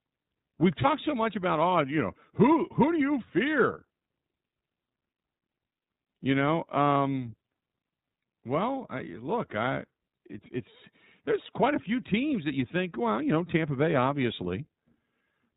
We've talked so much about odd, oh, you know, who who do you fear? You know, um well, I look, I it's it's there's quite a few teams that you think, well, you know, Tampa Bay obviously.